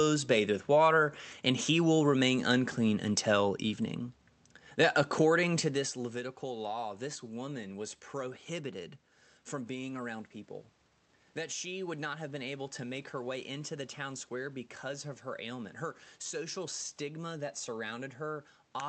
bathe with water, and he will remain unclean until evening. That according to this Levitical law, this woman was prohibited from being around people that she would not have been able to make her way into the town square because of her ailment. Her social stigma that surrounded her